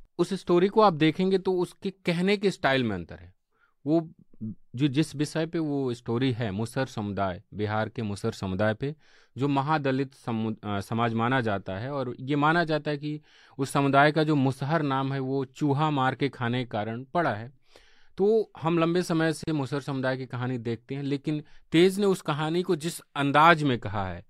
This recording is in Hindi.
उस स्टोरी को आप देखेंगे तो उसके कहने के स्टाइल में अंतर है वो जो जिस विषय पे वो स्टोरी है मुसर समुदाय बिहार के मुसर समुदाय पे जो महादलित समाज माना जाता है और ये माना जाता है कि उस समुदाय का जो मुसहर नाम है वो चूहा मार के खाने के कारण पड़ा है तो हम लंबे समय से मुसर समुदाय की कहानी देखते हैं लेकिन तेज़ ने उस कहानी को जिस अंदाज में कहा है